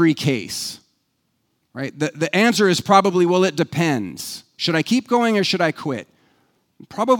case, right? The, the answer is probably, well, it depends. Should I keep going or should I quit? Probably